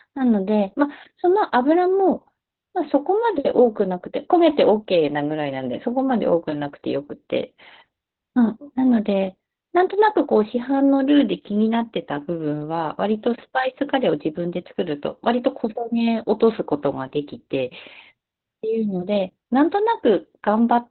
なので、ま、その油も、ま、そこまで多くなくて、焦げて OK なぐらいなんで、そこまで多くなくてよくて。うん。なので、なんとなくこう市販のルーで気になってた部分は、割とスパイスカレーを自分で作ると、割と小骨落とすことができて、ていうので、なんとなく頑張っ